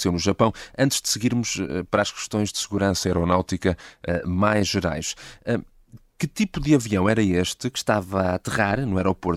no Japão antes de seguirmos eh, para as questões de segurança aeronáutica eh, mais gerais. Que tipo de avião era este que estava a aterrar no aeroporto